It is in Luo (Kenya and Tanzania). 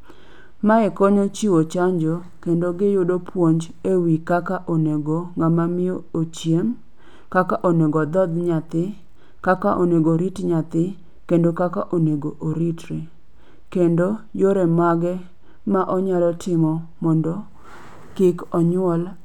Mae konyo chiwo chanjo kendo giyudo puonj ewi kaka onego ng'ama miyo ochiem, kaka onego odhodh nyathi, kaka onego orit nyathi kendo kaka onego oritre. Kendo yore mage ma onyalo timo mondo kik onyuol